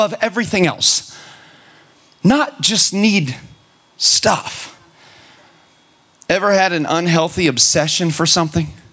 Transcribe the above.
everything else, not just need stuff. Ever had an unhealthy obsession for something?